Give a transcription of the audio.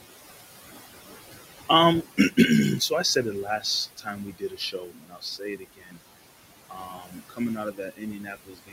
Um, so I said it last time we did a show, and I'll say it again. Um, coming out of that Indianapolis